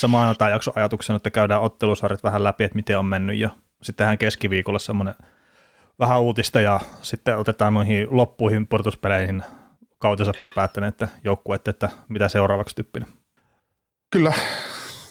maanantai jakso ajatuksena, että käydään ottelusarjat vähän läpi, että miten on mennyt ja sittenhän keskiviikolla semmoinen vähän uutista ja sitten otetaan noihin loppuihin purtuspeleihin kautensa päättäneet joukkueet, että mitä seuraavaksi tyyppinen. Kyllä.